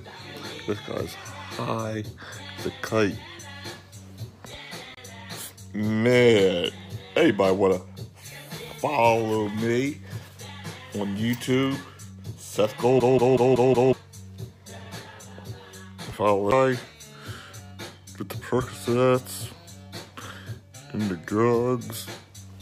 This guy's high the kite. Man, anybody wanna follow me on YouTube? Seth Goldberg. Follow me with the Percocets and the drugs.